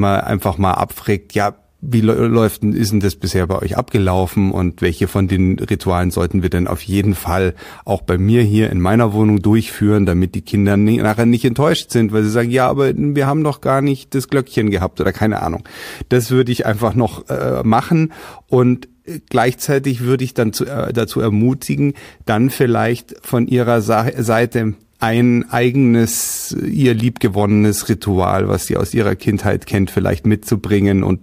man einfach mal abfragt, ja, wie läuft denn, ist denn das bisher bei euch abgelaufen und welche von den Ritualen sollten wir denn auf jeden Fall auch bei mir hier in meiner Wohnung durchführen, damit die Kinder nie, nachher nicht enttäuscht sind, weil sie sagen, ja, aber wir haben doch gar nicht das Glöckchen gehabt oder keine Ahnung. Das würde ich einfach noch äh, machen und äh, gleichzeitig würde ich dann zu, äh, dazu ermutigen, dann vielleicht von ihrer Sa Seite ein eigenes, ihr liebgewonnenes Ritual, was sie aus ihrer Kindheit kennt, vielleicht mitzubringen und